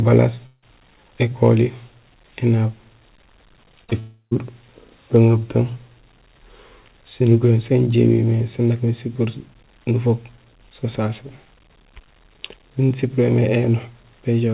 ébalaas, ékoling, énaab, éfaguur, gagaputung; sinukuréén saan injé imimé sa nak mé sipuur nufuk so sasémiin sipurémé éno, béjoow